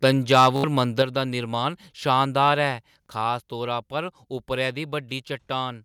तंजावुर मंदरै दा निर्माण शानदार ऐ, खास तौरा पर उप्परै दी बड्डी चट्टान।